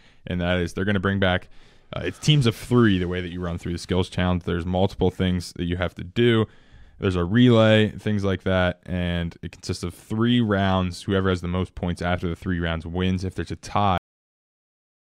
and that is they're going to bring back uh, it's teams of three the way that you run through the skills challenge. There's multiple things that you have to do. There's a relay, things like that, and it consists of three rounds. Whoever has the most points after the three rounds wins. If there's a tie,